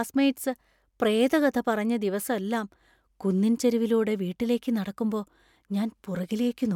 classmates പ്രേതകഥ പറഞ്ഞ ദിവസെല്ലാം കുന്നിൻ ചെരിവിലൂടെ വീട്ടിലേക്ക് നടക്കുമ്പോ ഞാൻ പുറകിലേക്ക്